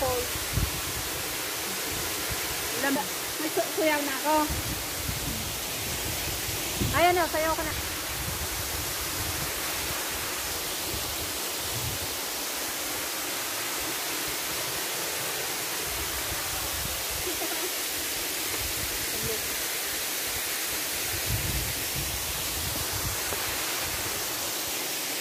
pole. Lamig. Nagsuyaw na ako. Ayan na, sayaw ko